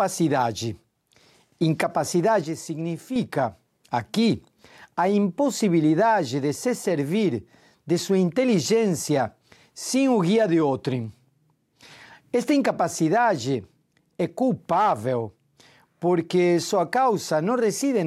incapacidade. Incapacidade significa, aqui, a impossibilidade de se servir de sua inteligência sem o guia de outrem. Esta incapacidade é culpável porque sua causa não reside